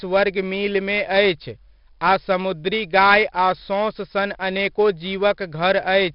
वर्ग मीलमे अछि आ समुद्री गाए आ सोँस सन अनेको जीवक घर